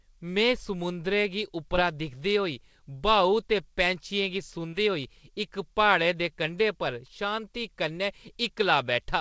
में समुंदरै गी उप्परा दिखदे होई ब्हाऊ ते पैंछियें गी सुनदे होई इक प्हाड़ै दे कंढे पर शांति कन्नै इक्कला बैठा।